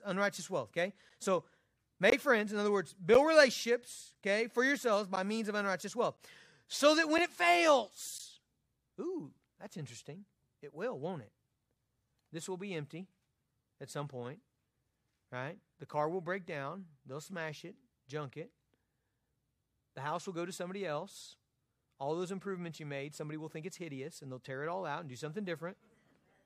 unrighteous wealth, okay? So make friends, in other words, build relationships, okay, for yourselves by means of unrighteous wealth, so that when it fails, ooh, that's interesting. It will, won't it? This will be empty at some point, right? The car will break down, they'll smash it, junk it. The house will go to somebody else all those improvements you made, somebody will think it's hideous and they'll tear it all out and do something different.